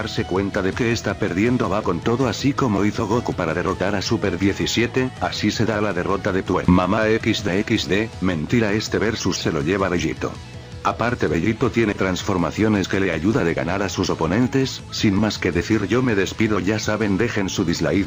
darse cuenta de que está perdiendo va con todo así como hizo Goku para derrotar a Super 17, así se da la derrota de tu mamá XDXD. XD, mentira este versus se lo lleva Bellito. Aparte Bellito tiene transformaciones que le ayuda de ganar a sus oponentes, sin más que decir yo me despido ya saben dejen su dislike